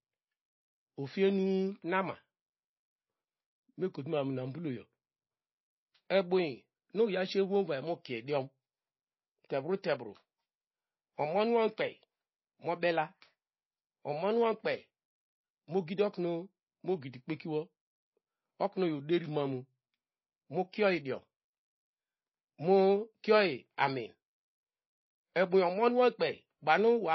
mofre nama mekro tunan nanbuloyo ebun na iya shie ivom vay mu kie idiom terrierim omonuokpe no bela omonuonkpe mogidi okru mogidi kpekuwo oknu oyi oderiman mukiryidiom mukioyi amin ebun omon wonkpey banu no